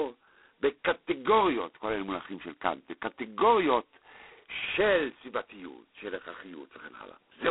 בקטגוריות, כל אלה מונחים של קאנט, בקטגוריות של סיבתיות, של הכרחיות וכן הלאה. זהו